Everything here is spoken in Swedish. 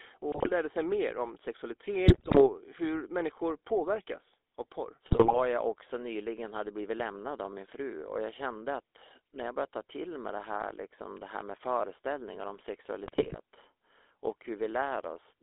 och lärde sig mer om sexualitet och hur människor påverkas och porr. Så var jag också nyligen, hade blivit lämnad av min fru och jag kände att när jag började ta till mig det här, liksom det här med föreställningar om sexualitet och hur vi lär oss